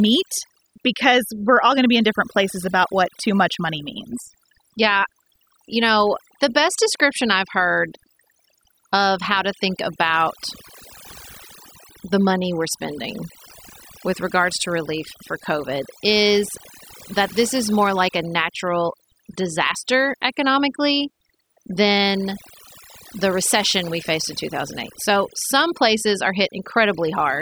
meet because we're all going to be in different places about what too much money means. Yeah. You know, the best description I've heard of how to think about the money we're spending with regards to relief for COVID is that this is more like a natural disaster economically than the recession we faced in 2008. So some places are hit incredibly hard.